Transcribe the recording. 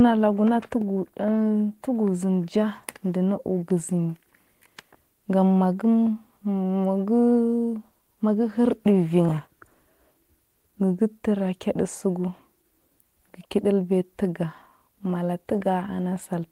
ana lagu na təgo ɗa təgo zənə ja ndə na o gəzə nyi. Ngam ma gə hərɗə vi ngha, ngə gə təra kyaɗə sugu, ga ki ɗəlbiya təga, mala təga ana sal